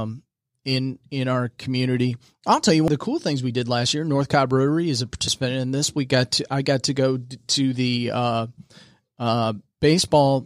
in in our community. I'll tell you one the cool things we did last year. North Cobb Rotary is a participant in this. We got to I got to go to the uh, uh, baseball